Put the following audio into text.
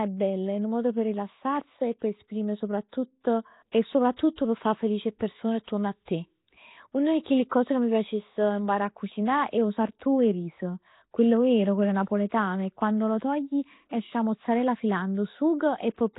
è bella, è nu modo p' rilassarsi e per esprimere soprattutto e soprattutto p' fa felici 'e persone attuorn a te. Uno 'e chelle cose ca m' piacess imparà a cucinà è 'o sartù 'e ris. Quello vero, quello napoletano e quando lo togli esce 'a mozzarella filante, 'o sugo e 'e